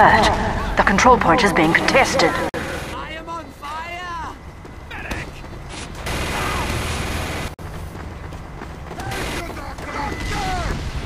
Alert. The control point is being contested.